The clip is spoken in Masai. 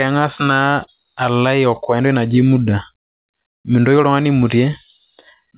keng'as naa alo aiokoa entoki naji muda. Mintoki oltung'ani aimute,